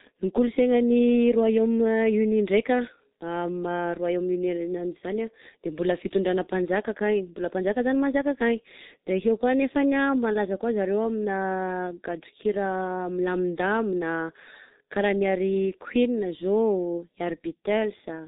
Ny kolosaina any Royaume-Uni ndraika amy maha Royaume-Uni ananjy zany ah, de mbola fitondrana mpanjaka akany, mbola mpanjaka zany manjaka akany, de akeo koa anefany ah malaza koa zareo amina gadon-kira milamindamigna, karaha ny ary i Queen zao, ary i Beatles ah.